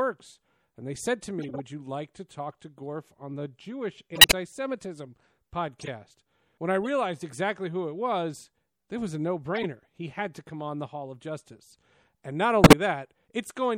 works. And they said to me, Would you like to talk to Gorf on the Jewish anti Semitism podcast? When I realized exactly who it was, there was a no brainer. He had to come on the Hall of Justice. And not only that, it's going